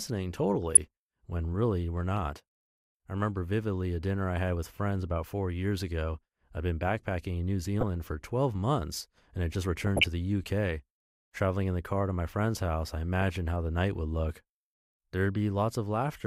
listening totally, when really we're not. I remember vividly a dinner I had with friends about four years ago. I'd been backpacking in New Zealand for 12 months and had just returned to the UK. Traveling in the car to my friend's house, I imagined how the night would look. There'd be lots of laughter.